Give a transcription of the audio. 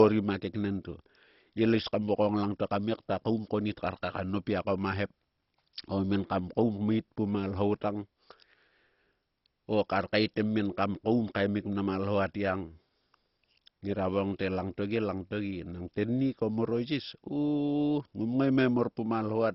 korim a keknen to, yelois kam vokong langto kam ngae ta koum konit kar kaka nopia koma hep o min kam koum kmeit pum a lhou tang o kar kaetem min kam koum kolemik mnam a lhou atgiang. Ngera vokeng te lang to ge langto ge. Nang tiennik ko mor o yiss o ngom ngae me mor pum a lhou